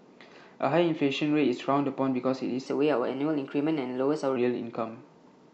A high inflation rate is frowned upon because IT eats away our annual increment and lowers our real income